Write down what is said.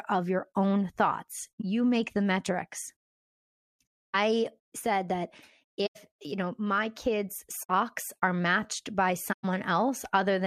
of your own thoughts. You make the metrics. I said that if you know my kids socks are matched by someone else other